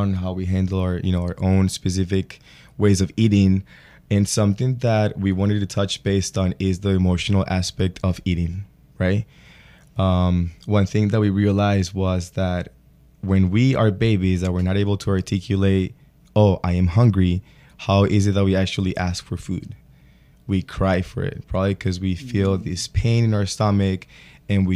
how we handle our, you know, our own specific ways of eating, and something that we wanted to touch based on is the emotional aspect of eating, right? Um, one thing that we realized was that when we are babies that we're not able to articulate, oh, I am hungry how is it that we actually ask for food? We cry for it, probably because we feel mm-hmm. this pain in our stomach and we